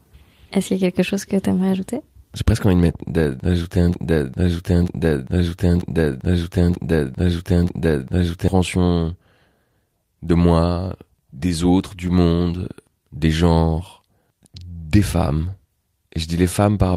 Est-ce qu'il y a quelque chose que tu aimerais ajouter J'ai presque envie d'ajouter un, compréhension de moi, des autres, du monde, des genres, des femmes. Et je dis les femmes par